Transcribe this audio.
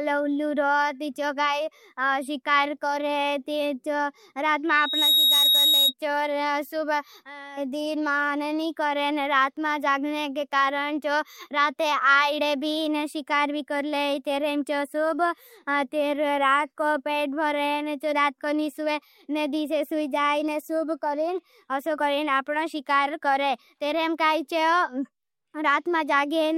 आला उल्लू रोती चो काई शिकार करे। ती चो रात मा आपना शिकार कर ले चो। और शुब दीन माननी करेन रात मा जागने के कारण चो। राते आईडे बीन शिकार भी कर ले चो। शुब तेर रात को पेट भरेन चो। रात को नी शुबे ने दीसे शुजाई ने शुब करेन। असो करेन आपना शिकार करे। तेरें काई चो रात मा जागे